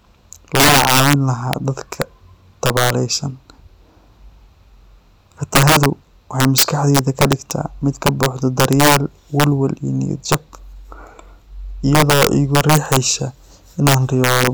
loona caawin lahaa dadka tabaaleysan. Fatahaaddu waxay maskaxdayda ka dhigtaa mid ka buuxda daryeel, welwel, iyo niyad jab, iyadoo igu riixaysa in aan riyoodo